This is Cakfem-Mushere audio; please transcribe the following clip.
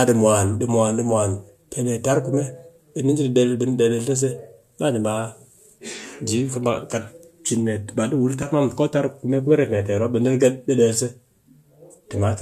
ni ji del, ɓe ni ɗel a ni ta se. Ba di baa ji kat cin me, ba di wul tar ma muw, ko tar kume ku rep mee ter mop ɓe ni riga, ni ɗel se. Timatir